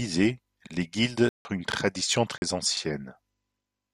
Visé, les gildes sont une tradition très ancienne.